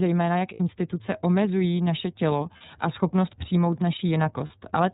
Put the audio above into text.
zejména, jak instituce omezují naše tělo a schopnost přijmout naši jinakost, ale